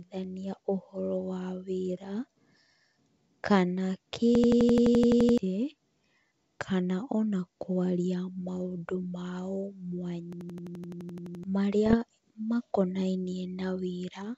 ũhoro wa wĩra kana kĩmũtũrĩre kana ona kwaria maũndũ mao mwanya marĩa makonainie na wĩra